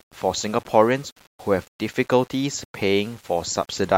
for Singaporeans who have difficulties paying for subsidized